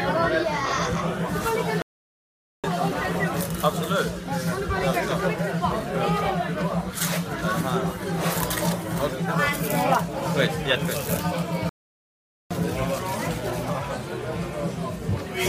dåligt. Absolut. Skit, jätteskit.